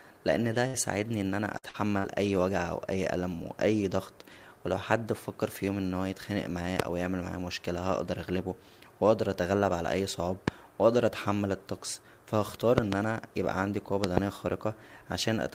لان دا هيساعدنى ان انا اتحمل اى وجع و اى الم و اى ضغط و لو حد فكر فيوم انه يتخانق معايا مشكله هقدر اغلبه و اقدر اتغلب على اى صعاب و اقدر اتحمل الطقس فا هختار ان انا يكون عندى قوه بدنيه خارقه عشان